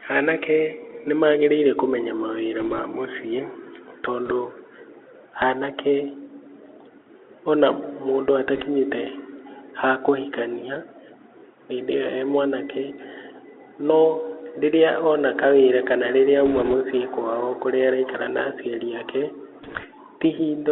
Anake nĩmagĩrĩirwo kũmenya mawĩra ma mũciĩ tondũ anake ona mũndũ atakinyĩte ha kũhikania, hĩndĩ ĩyo e mwanake no rĩrĩa ona kawĩra kana rĩrĩa oima mũciĩ kwao kũrĩa araikara na aciari ake, ti hindo